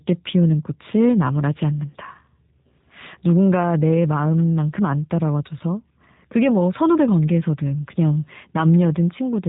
늦게 피우는 꽃을 나무라지 않는다. 누군가 내 마음만큼 안 따라와줘서 그게 뭐 선후배 관계에서든 그냥 남녀든 친구든